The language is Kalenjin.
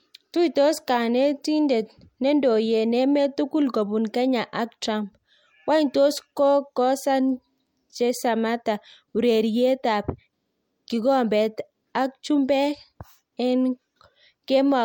Tuitos kanetindet nendoi en emet tukul kobun Kenya ak Trump. wany tos kokosan Je Samatta ureriet ab kikombet ak chumbek en kemout